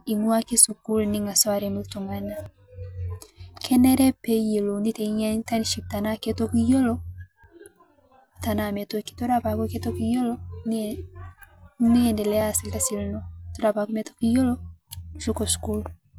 ingwaa ake skull ning'asu arem ltung'ana, kenere peyilouni tenia (cs internship cs)tanaa ketoki iyiolo tanaa metoki, todua ketoki iyiolo niendelea aaslkasi lino, todua tanaa metoki nishuko skull.